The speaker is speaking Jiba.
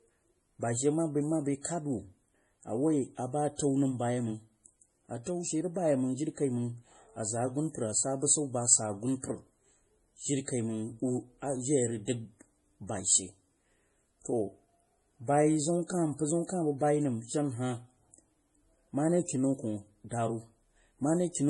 bai she ma bai mma kad wu a wui aba ataou nam bayei mang atau she rag ba yeimang jiri kaimanf a za agunpar a ba sabau asah asumpar jiri kai manf jiri a vag dag bai shei. Toah bai zaun kah mpar zou bag bai zaun kah ma zou abg bai zəun na jena mare kinau ko daru more kinnau